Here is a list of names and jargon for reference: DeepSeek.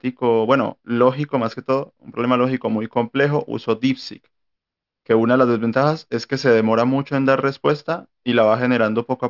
matemático, bueno, lógico más que todo, un problema lógico muy complejo, uso DeepSeek, que una de las desventajas es que se demora mucho en dar respuesta y la va generando poco a